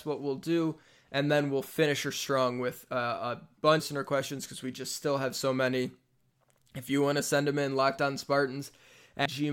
what we'll do and then we'll finish her strong with uh, a bunch listener questions because we just still have so many. If you want to send them in, locked on Spartans at